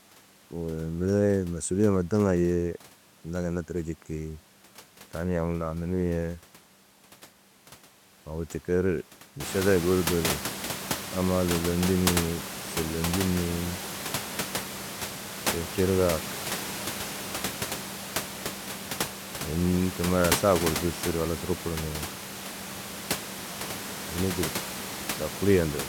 mire masuliyama dîiŋa ye tinda ginna duro jikii. Tan ye lanurruu yee agu teke ru Šadara girdu ni ammaa loloyindu ni selleyindu ni ter cereraa kema ra sa gor duusu ru rukur mare ini durt da kuru yendir ni